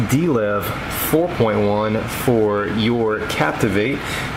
DLev 4.1 for your captive Activate.